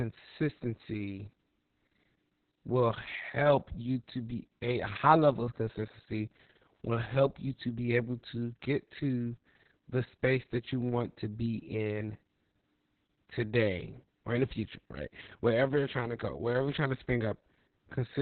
consistency will help you to be a, high level of consistency will help you to be able to get to the space that you want to be in today or in the future, right? Wherever you're trying to go, wherever you're trying to spring up,